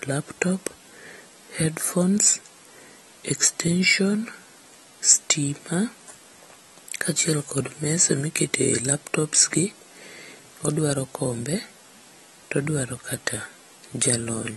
laptop, headphones, extension, stima kaachiel kod mesa mikete laptops gi. Odwaro kombe todwaro kata jalony